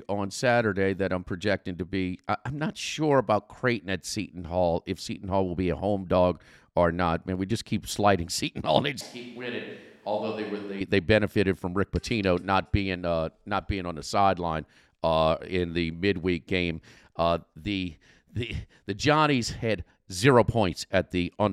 on Saturday that I'm projecting to be. I, am not sure about Creighton at Seton Hall, if Seton Hall will be a home dog or not. Man, we just keep sliding Seton Hall and they just keep winning, although they were they, they benefited from Rick Pitino not being uh, not being on the sideline uh, in the midweek game. Uh, the the the Johnnies had zero points at the under